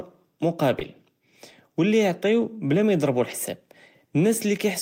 מקאבאל ו אללי קיעטיו בלא מא ידרבו אלחסאב, אלנאס אללי קיחסו